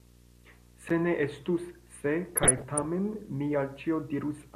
Se ne estus "se" kaj "tamen", mi al ĉio dirus